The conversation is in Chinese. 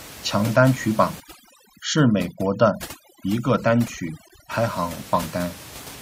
强单曲榜是美国的一个单曲排行榜单。